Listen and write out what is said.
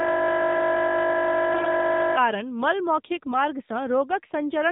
कारण मल मौखिक मार्गसँ रोगक संचरणकेँ